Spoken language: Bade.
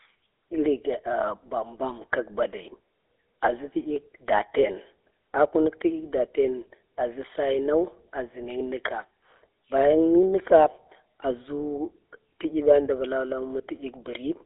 irək bambam kak bade. a kunək ta'yək daten aʒu sainakm aʒə ləkləka, bayan ləkləka aʒu tə'yi əmda va laula ma